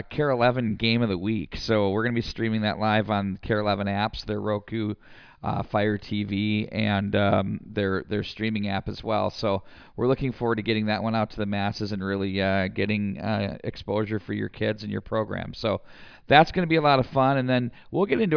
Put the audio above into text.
KARE 11 game of the week. So we're gonna be streaming that live on KARE 11 apps, their Roku, uh, Fire TV, and um, their their streaming app as well. So we're looking forward to getting that one out to the masses and really uh, getting uh, exposure for your kids and your program. So that's going to be a lot of fun. And then we'll get into